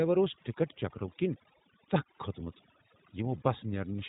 driver اوس ticket چیکرو كِنۍ ژکھ کٔھژمٕژ یِمو بس نیرنہٕ نشہِ